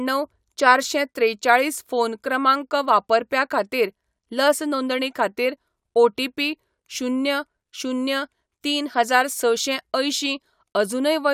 चारशें त्रेचाळीस फोन क्रमांक वापरप्या खातीर लस नोंदणी खातीर ओ टी पी शुन्य शुन्य तीन हजार सशें अंयशीं अजूनय